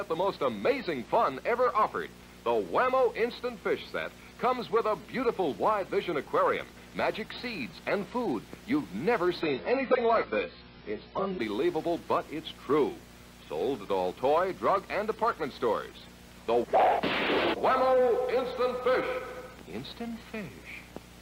the most amazing fun ever offered. The Wham-O Instant Fish Set comes with a beautiful wide vision aquarium, magic seeds, and food. You've never seen anything like this. It's unbelievable, but it's true. Sold at all toy, drug, and department stores. The Wham-O Instant Fish Instant fish.